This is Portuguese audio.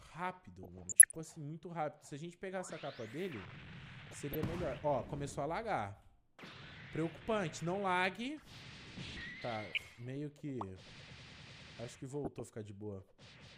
rápido, mano. Tipo assim, muito rápido. Se a gente pegar essa capa dele, seria melhor. Ó, começou a lagar. Preocupante, não lag. Tá, meio que... Acho que voltou a ficar de boa.